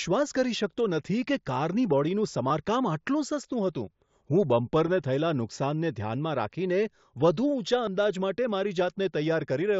વિશ્વાસ કરી શકતો નથી કે કારની બોડીનું સમારકામ આટલું સસ્તું હતું! હું બમ્પરને થયેલા નુકસાનને ધ્યાનમાં રાખીને વધુ ઊંચા અંદાજ માટે મારી જાતને તૈયાર કરી રહ્યો